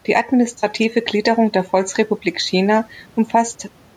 Die Administrative Gliederung der Volksrepublik China umfasst